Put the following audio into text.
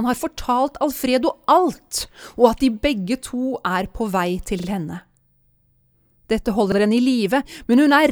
han har fortalt Alfredo alt, og at de begge to er på vei til henne. Dette holder henne i live, men hun er